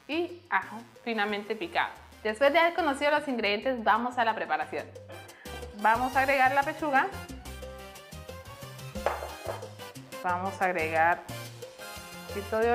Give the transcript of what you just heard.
y ajo finamente picado. Después de haber conocido los ingredientes, vamos a la preparación. Vamos a agregar la pechuga. Vamos a agregar un poquito de